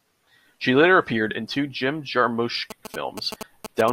She later appeared in two Jim Jarmusch films, "Down